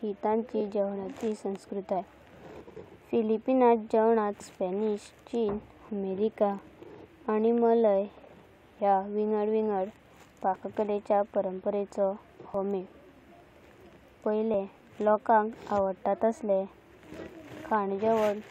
हे तांचि जेवणाचि संस्कृताय फिलिपेअन जेवणाथ स्पॅनिश। चिनी अमेरिकन आनी मलाय ह्या विंगड-विंगड पाककलेचा परंपरेचो मेला। लोकांका आवडता तशले खाना-जेवणान